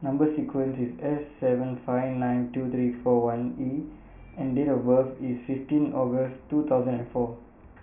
Number sequence IS S seven five nine two three four one E and Date of birth IS fifteen August two thousand and four